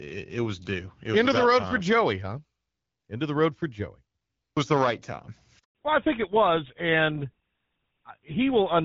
it, it was due. It was Into the road time. for Joey, huh? Into the road for Joey was the right time. Well, I think it was, and he will